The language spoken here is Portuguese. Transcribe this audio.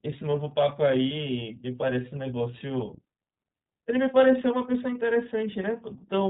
Esse novo papo aí me parece um negócio. Ele me pareceu uma pessoa interessante, né? Então,